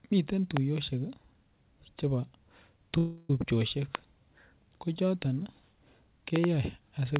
miten tuyosiek chebo tupchosiek, ko choton keyoe